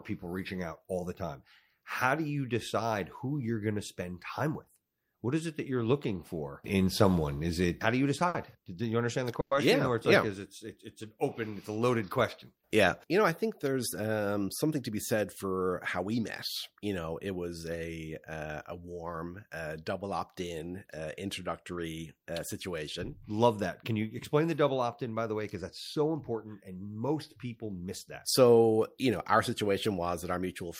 people reaching out all the time. How do you decide who you're going to spend time with? What is it that you're looking for in someone? Is it how do you decide? Do you understand the question? Yeah, or it's like yeah. is it's, it's it's an open, it's a loaded question. Yeah. You know, I think there's um, something to be said for how we met. You know, it was a uh, a warm, uh, double opt in, uh, introductory uh, situation. Love that. Can you explain the double opt in, by the way? Because that's so important and most people miss that. So, you know, our situation was that our mutual